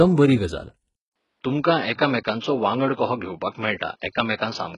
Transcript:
बरी गजाल. तुमकां एकामेकांचो वांगड कहो घेवपाक मेळटा एकामेकांसामकार.